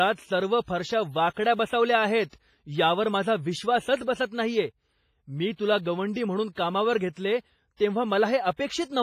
सर्व फरशा वाकड्या बसवल्या आहेत यावर माझा विश्वासच बसत नाहीये! मी तुला गवंडी म्हणून कामावर घेतले तेव्हा मला हे अपेक्षित